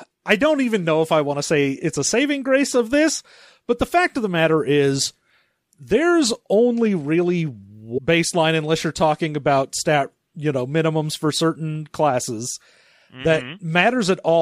I don't even know if I want to say it's a saving grace of this, but the fact of the matter is there's only really one baseline unless you're talking about stat, you know, minimums for certain classes mm-hmm. that matters at